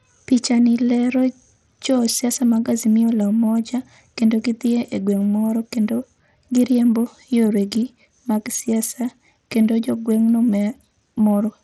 Pichani lero jo siasa mag Azimio la Umoja kendo gidhi e gweng moro kendo giriembo yore gi mag siasa kendo jo gweng no mor